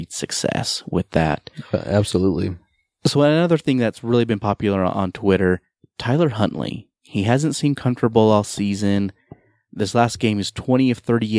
success with that. Uh, absolutely. So another thing that's really been popular on Twitter, Tyler Huntley. He hasn't seemed comfortable all season. This last game is 20 of 38,